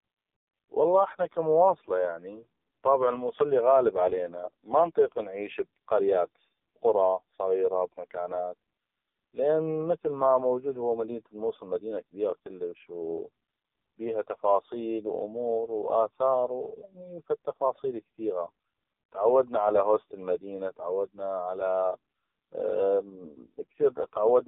والله احنا كمواصلة يعني الطابع الموصللي غالب علينا ما نطيق نعيش بقريات بقرى صغيرة بمكانات لان مثل ما موجود هو مدينة الموصل هي مدينة كبيغة كلش بيها تفاصيل وامور واثار و يعني فد تفاصيل كثيغة تعودنا على هوسة المدينة تعودنا على